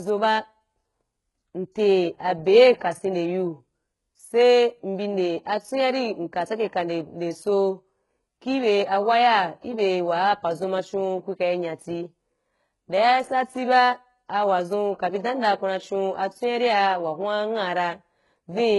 zon ba, nte abe’a kasin nde yu, sai mbi nde atwen’a a ri nkɛ “sɛkye” ka nde so ki beu waya ibeu wa, pazu ma chon ku ka ye yanti, nde santi ba, auwu zu ka bi dan da ku na chon atwen’a ri wa hu ra ngha ra, vin,